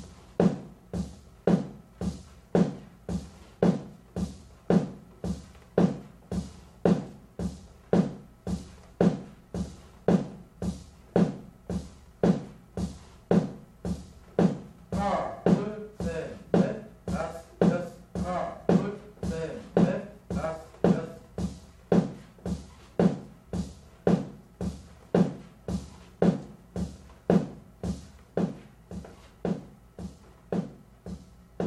자